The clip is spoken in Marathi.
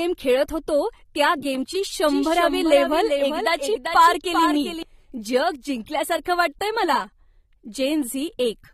गेम खेळत होतो त्या गेमची शंभरावी लेव्हल एकदाची पार केली मी! जग जिंकल्यासारखं वाटतंय मला. जेन झी एक